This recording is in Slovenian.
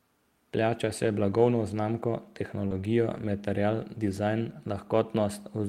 Plača se blagovno znamko, tehnologijo, material, dizajn, lahkotnost,